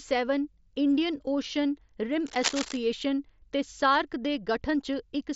seven, Indian Ocean Rim Association ते SAARC दे गठन च इक